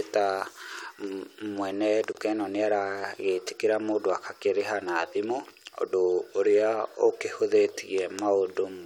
ta mwene duka ĩno nĩ aragĩtĩkĩra mũndũ agakĩrĩha na thimũ, ũndũ ũrĩa ũkĩhũthĩtie maũndũ